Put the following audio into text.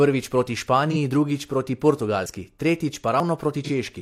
Prvič proti Španiji, drugič proti Portugalski, tretjič pa ravno proti Češki.